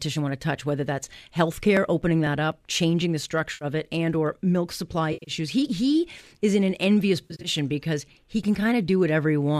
want to touch, whether that's healthcare, opening that up, changing the structure of it, and or milk supply issues. He, he is in an envious position because he can kind of do whatever he